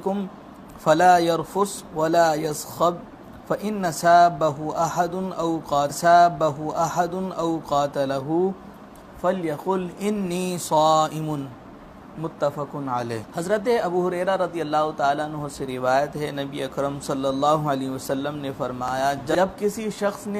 فلا یورفس ولا یسخب احد او قاتله فلی انی صائم متفق علیہ حضرت ابو حریرہ رضی اللہ تعالیٰ عنہ سے روایت ہے نبی اکرم صلی اللہ علیہ وسلم نے فرمایا جب کسی شخص نے